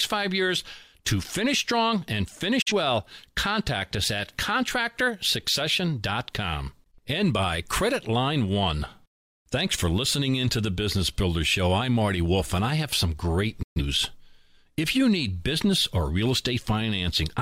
five years, to finish strong and finish well, contact us at contractorsuccession.com. And by Credit Line One. Thanks for listening into the Business Builder Show. I'm Marty Wolff, and I have some great news. If you need business or real estate financing,